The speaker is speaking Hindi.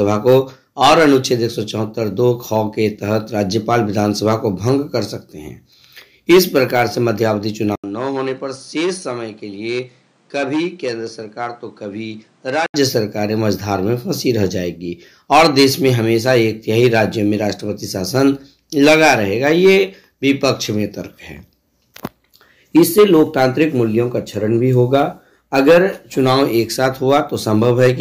को और अनुच्छेद एक सौ चौहत्तर दो ख के तहत राज्यपाल विधानसभा को भंग कर सकते हैं इस प्रकार से मध्यावधि चुनाव न होने पर शेष समय के लिए कभी केंद्र सरकार तो कभी राज्य सरकारें मझधार में फंसी रह जाएगी और देश में हमेशा एक तिहाई राज्यों में राष्ट्रपति शासन लगा रहेगा ये विपक्ष में तर्क है इससे लोकतांत्रिक मूल्यों का क्षरण भी होगा अगर चुनाव एक साथ हुआ तो संभव है कि